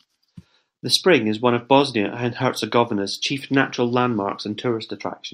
The spring is one of Bosnia and Herzegovina's chief natural landmarks and tourist attractions.